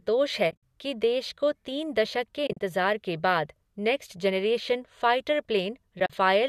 संतोष है कि देश को तीन दशक के इंतजार के बाद, next generation fighter plane Rafale